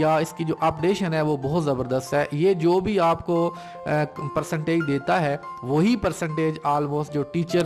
یا اس کی جو اپڈیشن ہے وہ بہت زبردست ہے یہ جو بھی آپ کو پرسنٹیج دیتا ہے وہی پرسنٹیج آلموسٹ جو ٹیچرز